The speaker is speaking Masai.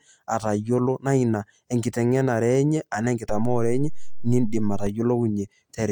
atayiolo naa ina enkiteng'enare enye arashu enkitamoore niin'dim atayiolounye